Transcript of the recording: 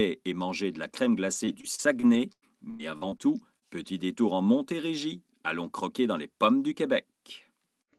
lait et manger de la crème glacée du Saguenay, mais avant tout, petit détour en Montérégie, allons croquer dans les pommes du Québec.